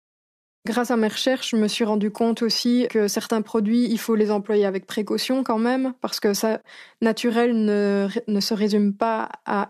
Grâce à mes recherches, je me suis rendu compte aussi que certains produits, il faut les employer avec précaution quand même, parce que ça, naturel ne, ne se résume pas à